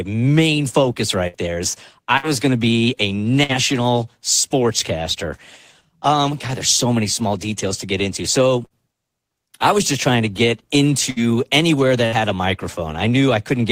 main focus right there is I was going to be a national sportscaster. Um, God, there's so many small details to get into. So I was just trying to get into anywhere that had a microphone. I knew I couldn't